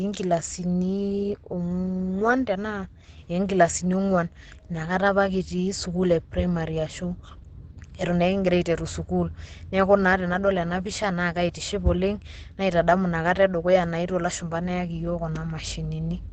in class four in primary school when we were starting school so when i see this picture i am happy because i am reminded of that day those foreigners came and brought us this machines.